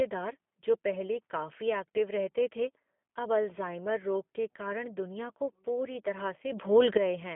रिश्तेदार, जो पहले काफी ऐक्टिव रहते थे, अब अल्जाइमर रोग के कारण दुनिया को पूरी तरह से भूल गए हैं।